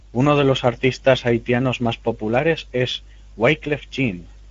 Uno de los artistas haitianos más populares es Wyclef Jean,